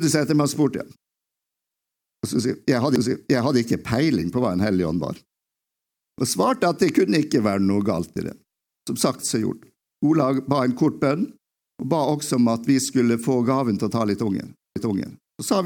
seg etter meg og spurte igjen. Og så sier jeg hadde ikke peiling på hva en hellig ånd var, og svarte at det kunne ikke være noe galt i det. Som sagt, så gjort. Olag ba en kort bønn, og ba også om at vi skulle få gaven til å ta litt unger. Så sa